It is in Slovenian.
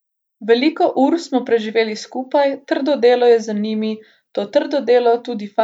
Veliko ur smo preživeli skupaj, trdo delo je za njimi, to trdo delo tudi